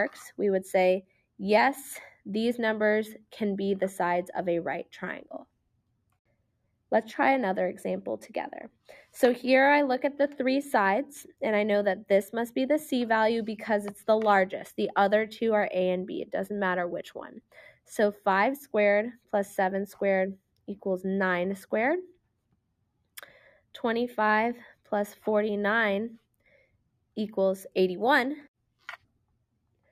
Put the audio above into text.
works, we would say yes, these numbers can be the sides of a right triangle. Let's try another example together. So here I look at the three sides, and I know that this must be the C value because it's the largest. The other two are A and B. It doesn't matter which one. So 5 squared plus 7 squared equals 9 squared. 25 plus 49 equals 81.